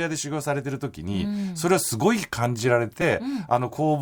アで修行されてる時にそれをすごい感じられて、うん、あの工